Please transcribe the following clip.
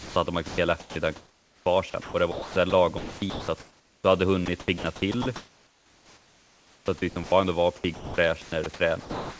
så hade man liksom hela eftermiddagen kvar sen. Och det var också så här lagom tid för att du hade hunnit pigna till. Så att du liksom var ändå var pigg och fräsch när du tränade